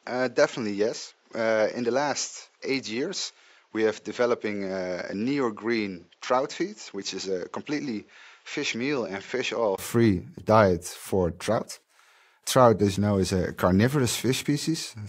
Uh, definitely, yes. Uh, in the last eight years, we have developing uh, a, a neo green trout feed, which is a completely fish meal and fish oil free diet for trout trout, as you know, is a carnivorous fish species.